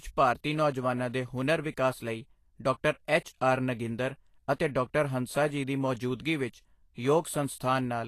ਭਾਰਤੀ ਨੌਜਵਾਨਾਂ ਦੇ ਹੁਨਰ ਵਿਕਾਸ ਲਈ ਡਾਕਟਰ ਐੱਚ.ਆਰ. ਨਗਿੰਦਰ ਅਤੇ ਡਾਕਟਰ ਹੰਸਾਜੀ ਦੀ ਮੌਜੂਦਗੀ ਵਿੱਚ ਯੋਗ ਸੰਸਥਾਨ ਨਾਲ